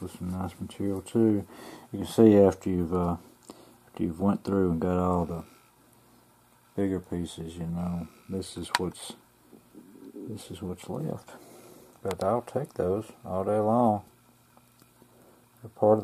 with some nice material too. You can see after you've uh, after you've went through and got all the bigger pieces, you know. This is what's this is what's left. But I'll take those all day long. They're part of